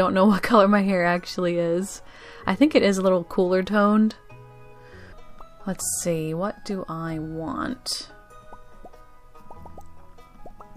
don't know what color my hair actually is. I think it is a little cooler toned. Let's see, what do I want?